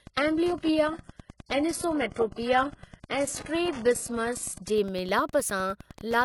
amblyopia, anisometropia ऐं strabismus जे मेलापु सां